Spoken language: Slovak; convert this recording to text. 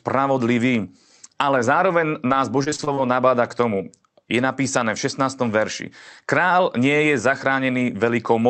spravodliví. Ale zároveň nás Božie slovo nabáda k tomu, je napísané v 16. verši. Král nie je zachránený veľkou